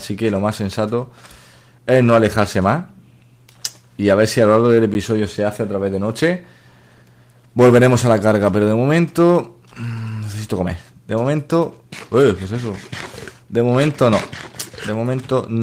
así que lo más sensato es no alejarse más. Y a ver si a lo largo del episodio se hace otra vez de noche. Volveremos a la carga, pero de momento... Mm, necesito comer. De momento... Uy, ¿qué eso? De momento no. De momento